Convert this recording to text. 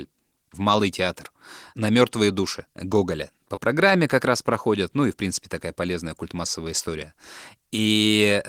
в Малый театр на «Мертвые души» Гоголя. По программе как раз проходят, ну и, в принципе, такая полезная культмассовая история. И